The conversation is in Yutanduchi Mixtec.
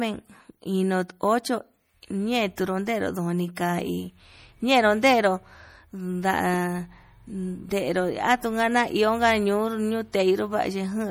ino'o ocho ñetuu ndudero unika ñei ndero ndero nda'a atugana ion ndaño'o ndundeiro vayejeru